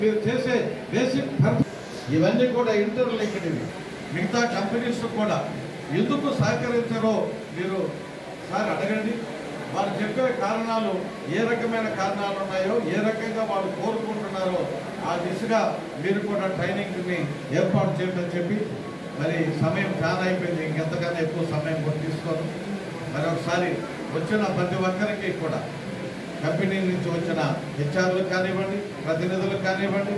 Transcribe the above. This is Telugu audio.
మీరు చేసే బేసిక్ పర్ఫార్మెన్స్ ఇవన్నీ కూడా ఇంటర్లింక్డ్వి మిగతా కంపెనీస్ కూడా ఎందుకు సహకరించరో మీరు సార్ అడగండి వారు చెప్పే కారణాలు ఏ రకమైన కారణాలు ఉన్నాయో ఏ రకంగా వాళ్ళు కోరుకుంటున్నారో ఆ దిశగా మీరు కూడా ట్రైనింగ్ని ఏర్పాటు చేయమని చెప్పి మరి సమయం చాలా అయిపోయింది ఇంకెంతకన్నా ఎక్కువ సమయం కూడా తీసుకోను మరి ఒకసారి వచ్చిన ప్రతి ఒక్కరికి కూడా కంపెనీ నుంచి వచ్చిన హెచ్ఆర్లు కానివ్వండి ప్రతినిధులు కానివ్వండి